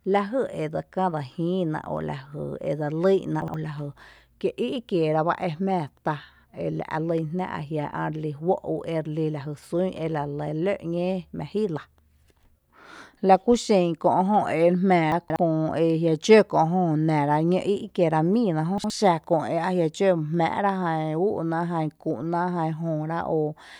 lajý edse kä dse jíiná o la jy edse lÿ’ ná o lajy, kié í’ kieera bá e jmⱥⱥ tá la’ lý jná, ajia’ ä re lí juó’ ú ere lí lajy sún ela re lɇ lǿ´ñee mⱥⱥⱥ jí lⱥ. Lakú xen kö’ ere jmⱥⱥ ra köö ea jia’ dxǿ kö’ jö nára ñǿ’ í’ kieera míi ná jö xa köö eajia’ dxǿ my jmⱥⱥ r ajan ú’u’ ná jan küu’ ná, jan jööra,